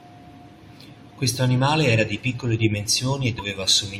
Questo animale era di piccole dimensioni e doveva assomigliare